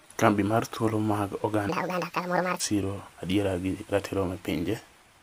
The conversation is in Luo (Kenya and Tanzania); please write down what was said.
Kambi mar Thuolo mag Oganda - Uganda, galamoro ma siro adiera gi ratiro e pinje